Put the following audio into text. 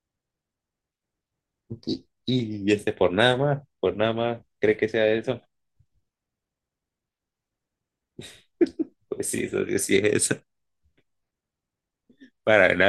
y, y este, por nada más, por nada más, ¿cree que sea eso? Pues sí, socio, sí es eso. Para nada,